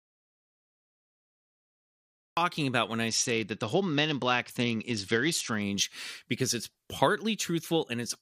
40, talking about when I say that the whole Men in Black thing is very strange because it's partly truthful and it's